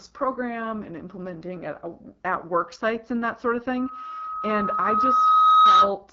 program and implementing it at work sites and that sort of thing. And I just felt